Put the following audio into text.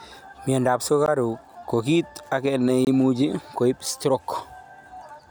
Myondab sukaruk ko kiit age neimuch koib stroke